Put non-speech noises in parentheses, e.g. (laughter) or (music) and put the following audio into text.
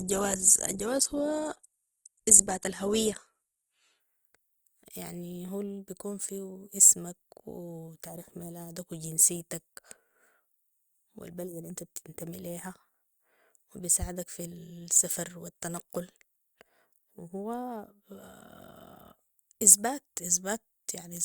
الجواز ، الجوازهو إثبات الهوية يعني هو البيكون فيو اسمك وتاريخ ميلادك وجنسيتك والبلد الأنت بتنتمي ليها وبيساعدك في السفر والتنقل وهو (hesitation) اثبات إثبات يعني